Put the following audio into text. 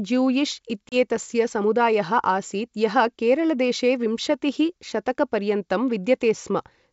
Jewish इत्येतस्य समुदायः आसीत् यः केरलदेशे विंशतिः शतकपर्यन्तं विद्यते स्म,